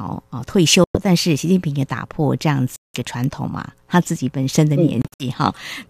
要啊退休但是习近平也打破这样子个传统嘛，他自己本身的年纪哈，